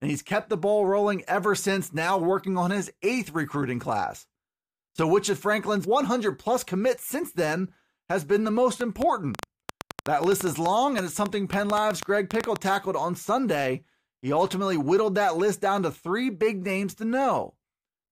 and he's kept the ball rolling ever since, now working on his eighth recruiting class. So, which of Franklin's 100 plus commits since then has been the most important? That list is long, and it's something Penn Live's Greg Pickel tackled on Sunday. He ultimately whittled that list down to three big names to know.